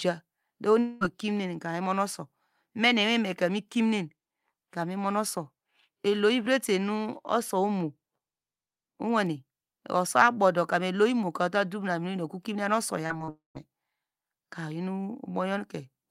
oja, ohonu ekimine ka memon uso meme ewime mikimineku mumon uso, elo ivretanu uso omo, owane, ka uso abodo elo imunu udov nu amin do okro yan uso yama kayin uboyonke